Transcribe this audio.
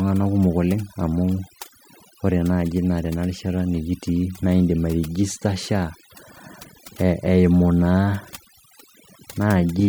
iltung'anak kumok oleng amu ore naaji naa tenarishata nekitii naa indim airigista SHA eumu naa naaji